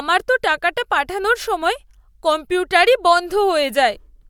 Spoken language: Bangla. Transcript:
আমার তো টাকাটা পাঠানোর সময় কম্পিউটারই বন্ধ হয়ে যায়।